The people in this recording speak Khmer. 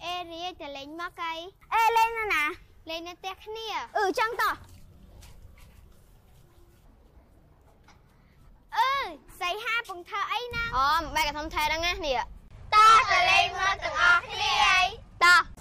អេរីទៅលេងមកអីអេលេងណាណាលេងនៅផ្ទះគ្នាអឺចឹងតោះអឺសៃហាពងធ្វើអីណាអូមិនបែកកថាថែដល់ណានេះតោះទៅលេងមកទាំងអស់គ្នាអីតោះ